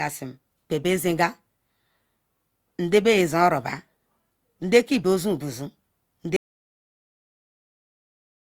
kpabezen gal ndeki bozon buzo n